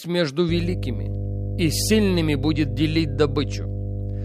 между великими, и сильными будет делить добычу.